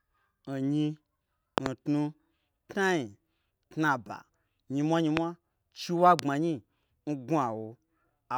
nnyi. ntnu. tnai. tnaba. nyimwanymwa. chiwagbmanyi. ngnwu'a wo.